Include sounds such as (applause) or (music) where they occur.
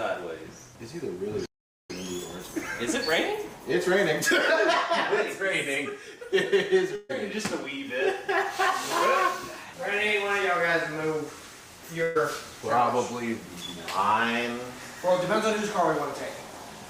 sideways. It's either really windy or it's Is it raining? It's raining. (laughs) it's raining. It is raining. Just a wee bit. (laughs) Ready? One of y'all guys move your. Probably mine. Well, it depends on whose car we want to take.